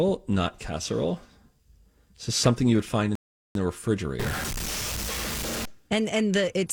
not casserole. This is something you would find in the refrigerator. And and the it's